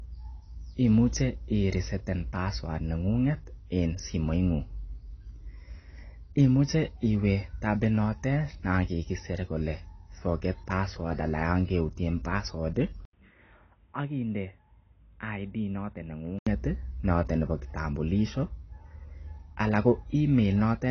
imuche iresetn password neng'ung'et en simoing'ung imuche iwe tab inotet nan kigisir kele forget password anan yon keutyen password ak inde ID notet neng'ung'et noton nebo kitambulisho ala ko email ino tet